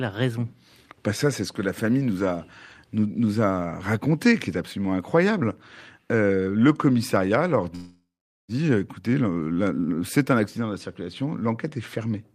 raison bah Ça, c'est ce que la famille nous a, nous, a raconté, qui est absolument incroyable. Euh, le commissariat leur dit euh, écoutez, c'est un accident de la circulation, l'enquête est fermée.